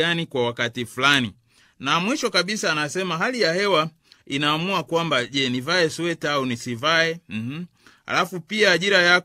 gani kwa wakati fulani. Na mwisho kabisa anasema hali ya hewa inaamua kwamba je, nivae sweta au nisivae. Mm-hmm. Alafu pia ajira yako